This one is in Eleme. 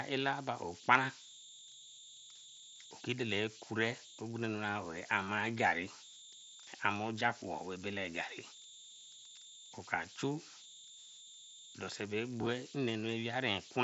ila bra own kparan oku dele kure ogunlero aran garri, oka chu looso bo gbowe innenu weey weeri equen,